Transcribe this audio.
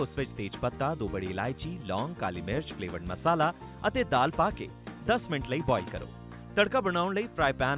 ਉਸ ਵਿੱਚ ਤੇਜ ਪੱਤਾ ਦੋ ਬੜੀ ਇਲਾਇਚੀ ਲੌਂਗ ਕਾਲੀ ਮਿਰਚ ਫਲੇਵਰਡ ਮਸਾਲਾ ਅਤੇ ਦਾਲ ਪਾ ਕੇ 10 ਮਿੰਟ ਲਈ ਬੋਇਲ ਕਰੋ ਤੜਕਾ ਬਣਾਉਣ ਲਈ ਫਰਾਈ ਪੈਨ